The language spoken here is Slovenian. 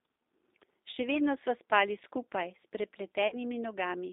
Še vedno sva spali skupaj, s prepletenimi nogami.